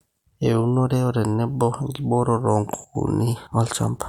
Eunore, otenebo enkibooroto oonkukunik olchamba